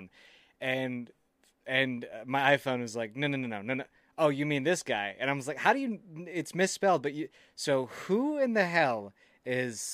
And and uh, my iPhone was like, no, no, no, no, no, no. Oh, you mean this guy? And I was like, how do you, it's misspelled, but you, so who in the hell is